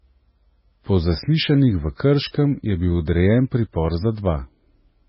Po zaslišanjih v Krškem je bil odrejen pripor za dva.